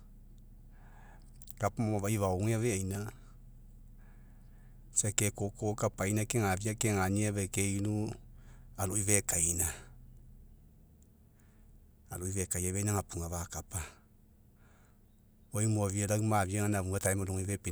kapa maoai afai faoge afeaina, isa kekoko, kapaina gegafia kegania, fekeinu aloi fekaina. Aloi fekaiafeaina apuga fakapa. Oi moafia, lau mafia egaina afuga